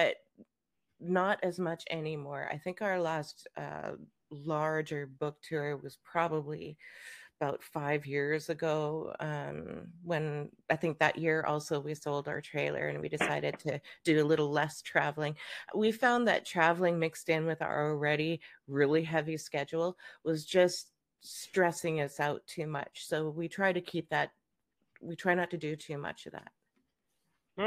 not as much anymore i think our last uh, larger book tour was probably about five years ago um, when i think that year also we sold our trailer and we decided to do a little less traveling we found that traveling mixed in with our already really heavy schedule was just stressing us out too much so we try to keep that we try not to do too much of that.